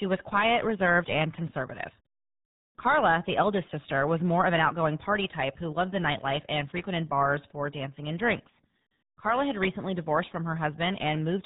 was quiet, reserved, and conservative. Carla, the eldest sister, was more of an outgoing party type who loved the nightlife and frequented bars for dancing and drinks. Carla had recently divorced from her husband and moved